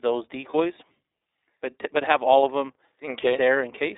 those decoys, but t- but have all of them in case there in case.